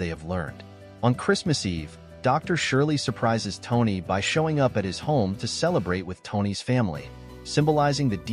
they have learned. On Christmas Eve, Dr. Shirley surprises Tony by showing up at his home to celebrate with Tony's family, symbolizing the deep